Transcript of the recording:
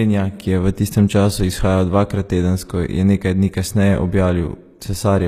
ki je v tistem času izhajal dvakrat tedensko, je nekaj dni kasneje objavil cesarjev